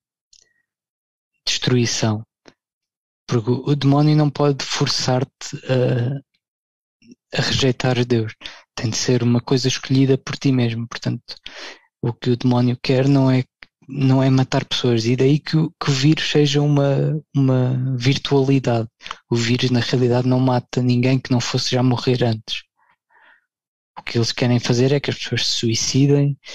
destruição. Porque o, demónio não pode forçar-te a, a rejeitar Deus. Tem de ser uma coisa escolhida por ti mesmo. Portanto, o que o demónio quer não é não é matar pessoas, e daí que, o, que o vírus seja uma, uma virtualidade. O vírus, na realidade, não mata ninguém que não fosse já morrer antes. O que eles querem fazer é que as pessoas se suicidem,